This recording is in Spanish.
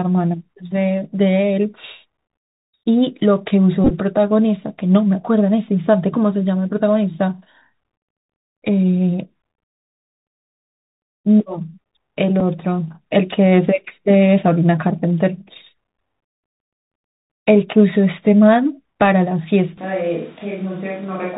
hermana pues, de, de él Y lo que usó el protagonista, que no me acuerdo en ese instante cómo se llama el protagonista, eh, no, el otro, el que es ex de Sabrina Carpenter. el que usó este man para la fiesta de él, que no, te- no